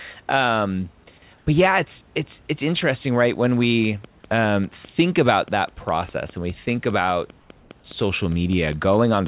Um, but yeah, it's it's it's interesting, right? When we um, think about that process and we think about social media, going onto social